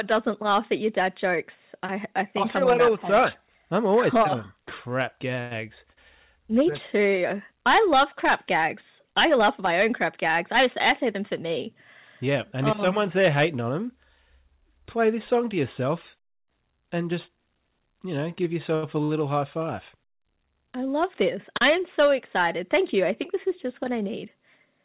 doesn't laugh at your dad jokes. I I think I feel that, that all page. the time. I'm always doing crap gags. Me too. I love crap gags. I love my own crap gags. I, I say them for me. Yeah, and oh. if someone's there hating on them, play this song to yourself and just, you know, give yourself a little high five. I love this. I am so excited. Thank you. I think this is just what I need.